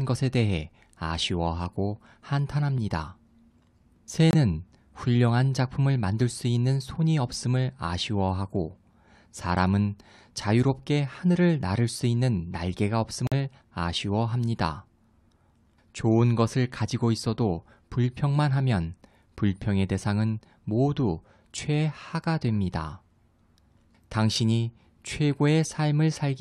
것에 대해 아쉬워하고 한탄합니다. 새는 훌륭한 작품을 만들 수 있는 손이 없음을 아쉬워하고 사람은 자유롭게 하늘을 나를 수 있는 날개가 없음을 아쉬워합니다. 좋은 것을 가지고 있어도 불평만 하면 불평의 대상은 모두 최하가 됩니다. 당신이 최고의 삶을 살기